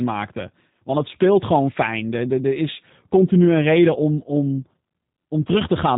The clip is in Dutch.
maakten? Want het speelt gewoon fijn. Er, er is continu een reden om, om om terug te gaan